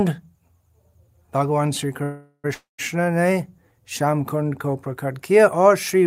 भगवान श्री कृष्ण ने श्याम कुंड को प्रकट किया और श्री